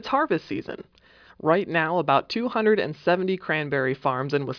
it's harvest season. Right now, about 270 cranberry farms in